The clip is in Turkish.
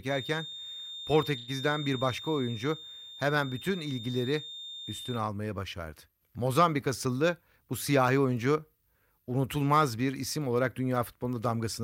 çekerken Portekiz'den bir başka oyuncu hemen bütün ilgileri üstüne almaya başardı. Mozambik asıllı bu siyahi oyuncu unutulmaz bir isim olarak dünya futbolunda damgasını